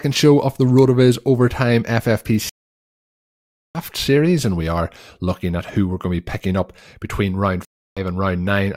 show of the RotoViz Overtime FFPC Draft Series, and we are looking at who we're going to be picking up between round five and round nine